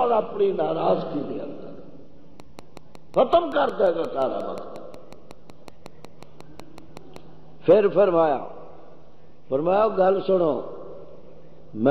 اور اپنی ناراضگی دے اندر ختم کر دے گا سارا وقت پھر فرمایا فرمایا گل سنو میں